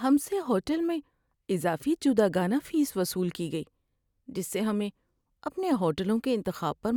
ہم سے ہوٹل میں اضافی جداگانہ فیس وصول کی گئی، جس سے ہمیں اپنے ہوٹلوں کے انتخاب پر